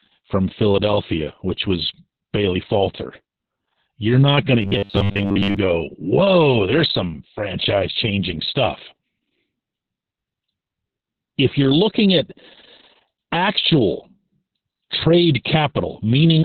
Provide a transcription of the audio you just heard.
from Philadelphia, which was Bailey Falter. You're not going to get something where you go, whoa, there's some franchise changing stuff. If you're looking at actual trade capital, meaning